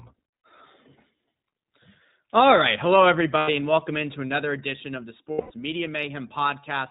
All right. Hello, everybody, and welcome into another edition of the Sports Media Mayhem Podcast.